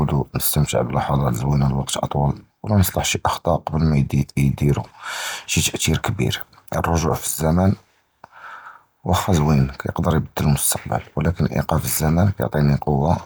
נִסְתַמְתַע בַּלַּחַצַאת זְווִינִין לְווַקְת אַטְוַّل וְלָא נִצְלַח שִי אֻחְטָאוֹת קְבַל מַא יִדִירוּ שִי תַּאְתִיר כְּבִיר, הַרְגּוּעַ בַּזְזְמַן וְלָקִין זְווִין קִיְדַר יִבְדֵּל הַמֻּסְתַקְבַּל, וְלָקִין אִיקּוּף הַזְזְמַן קִיְעַטִי קֻוַה